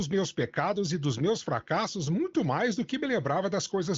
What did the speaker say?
meus pecados e dos meus fracassos muito mais do que me lembrava das coisas